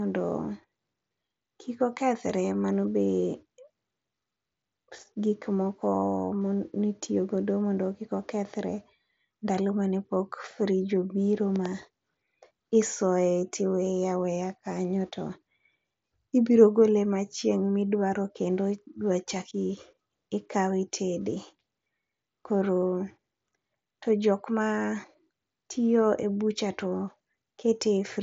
mondo kik okethre. Mano be gik moko mitiyo godo mondo kikokethre ndalo mane pok frij obiro ma isoye tiweye aweya kanyo, to ibiro gole ma chieng' midwaro kendo ibro chaki ikawe itede. Koro to jok ma tiyo e bucha to kete e